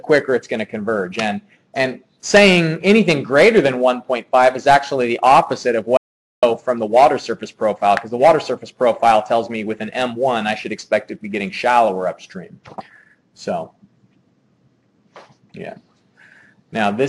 quicker it's going to converge. And, and saying anything greater than 1.5 is actually the opposite of what know from the water surface profile because the water surface profile tells me with an M1 I should expect to be getting shallower upstream. So, yeah. Now this